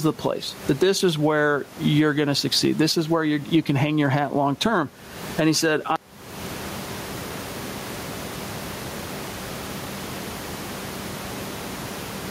the place, that this is where you're going to succeed? This is where you, you can hang your hat long term. And he said, I'm